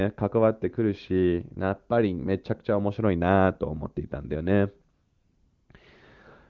ね、関わってくるし、やっぱりめちゃくちゃ面白いなと思っていたんだよね。